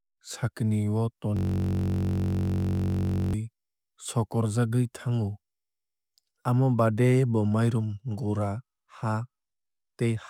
sakini o tonwui sokorjagwui thango. Amo baade bo mairum gura ha tei